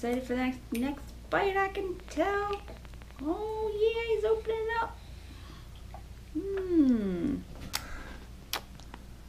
excited for the next, next bite, I can tell. Oh, yeah, he's opening